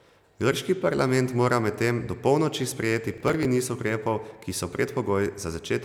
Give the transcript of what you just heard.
Grški parlament mora medtem do polnoči sprejeti prvi niz ukrepov, ki so predpogoj za začetek